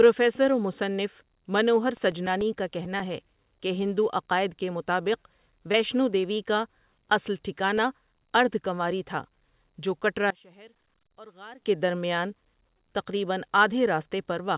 professor و مصنف منوہر سجنانی کا کہنا ہے کہ ہندو عقائد کے مطابق ویشنو دیوی کا اصل ٹھکانہ اردھ کنواری تھا، جو کٹرا شہر اور غار کے درمیان تقریباً آدھے راستے پر